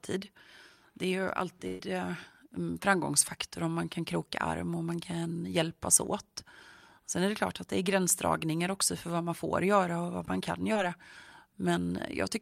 alltid. Det är ju alltid eh, en framgångsfaktor om man kan kroka arm och man kan hjälpas åt. Sen är det klart att det är gränsdragningar också för vad man får göra och vad man kan göra. Men jag tycker